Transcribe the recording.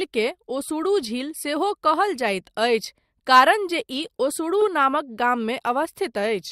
ओसुडू झील सेहो कहल जाइत अछि कारण जे ई ओसुडू नामक गाममे अवस्थित अछि।